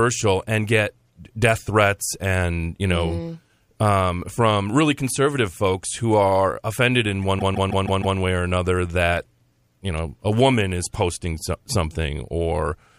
and get death threats and you know mm. um, from really conservative folks who are offended in one way or another that you know a woman is posting so- something or